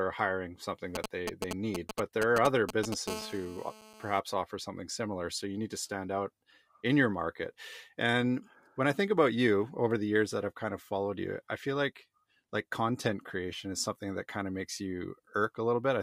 are hiring something that they they need but there are other businesses who uh, perhaps offer something similar so you need to stand out in your market and when i think about you over the years that i've kind of followed you i feel like like content creation is something that kind of makes you irk a little bit. I